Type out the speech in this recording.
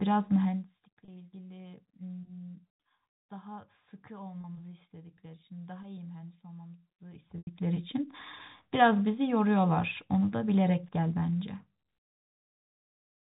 biraz mühendislikle ilgili m, daha sıkı olmamızı istedikleri için, daha iyi mühendis olmamızı istedikleri için biraz bizi yoruyorlar. Onu da bilerek gel bence.